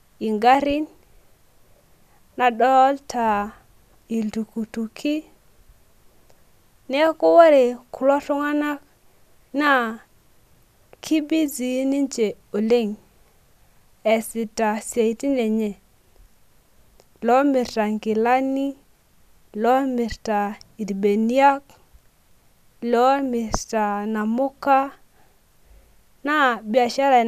igarin , iltukituki, neeku ore ku tung'anak naa kibisii niche oleng' esita isiatin enye loomirta inkilani iloomirta irbeniak , iloomita inamuka, naa biashara